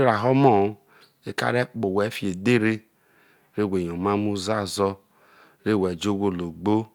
eraha o̱mo̱ ho̱ reko a re̱ kpo̱ owhe̱ fikio edhere re whe yo emamo̱ uza azo̱, re whe jo̱ ohwo logbo